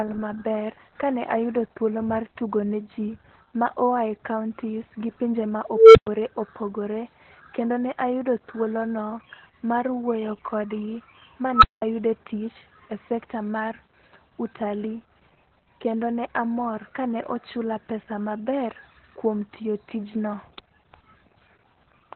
maber kane ayudo thuolo mar tugo ne ji, ma ohae counties gi pinje ma opogore opogore, kendo ne ayudo thuolono mar wuoyo kodgi, mane ayudo tich e sekta mar utalii kendo ne amor kane ochula pesa maber kuom tiyo tijno.